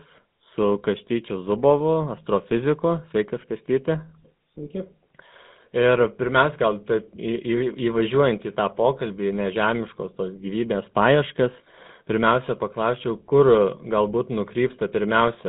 su Kaštyčiu Zubovu, astrofiziku. Sveikas, Kastyti. Sveiki. Ir pirmiausia, gal taip į, į, įvažiuojant į tą pokalbį, nežemiškos tos gyvybės paieškas, pirmiausia, paklausčiau, kur galbūt nukrypsta pirmiausia